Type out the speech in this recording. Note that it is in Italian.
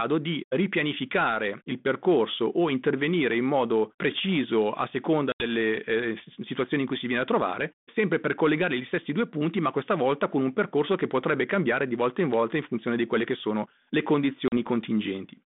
di ripianificare il percorso o intervenire in modo preciso a seconda delle eh, situazioni in cui si viene a trovare, sempre per collegare gli stessi due punti, ma questa volta con un percorso che potrebbe cambiare di volta in volta tenute in funzione di quelle che sono le condizioni contingenti.